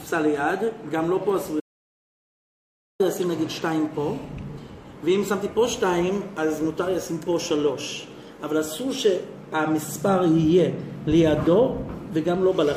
ליד, גם לא פה אסור לשים נגיד 2 פה. ואם שמתי פה שתיים, אז מותר לי לשים פה שלוש. אבל אסור שהמספר יהיה לידו וגם לא